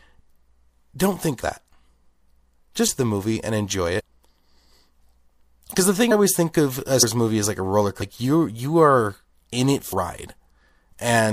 don't think that. Just into the movie and enjoy it. Because the thing always think of a Wars movie as like a roller Like you, you are in it for ride, and